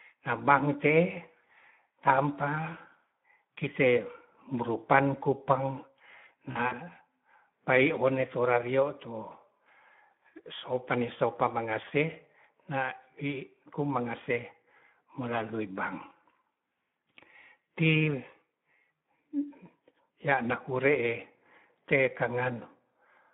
na bank te tampa kite berupan kupang na pai wone sorareo to sopani sopan mangase na i ku mangase melalui bank ti ya'na kure'e te kangan